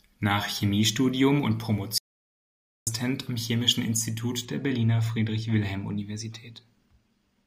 Nach Chemiestudium und Promotion Assistent am Chemischen Institut der Berliner Friedrich-Wilhelm-Universität.